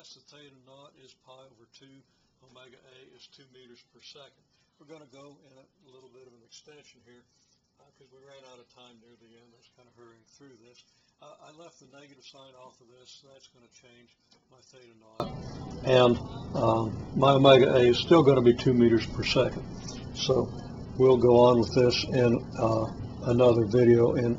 that theta naught is pi over 2, omega A is 2 meters per second. We're going to go in a little bit of an extension here because we ran out of time near the end. I was kind of hurrying through this. Uh, I left the negative sign off of this. So that's going to change my theta naught. And um, my omega A is still going to be 2 meters per second. So we'll go on with this in uh, another video, in